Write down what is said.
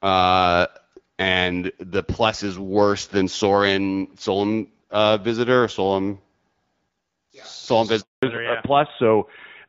Uh, and the plus is worse than Sorin Solemn uh, Visitor or Solemn yeah. Visitors uh, yeah. plus. So